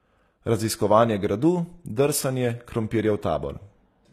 Raziskovanje Gradu, drsanje, krompirjev tabor...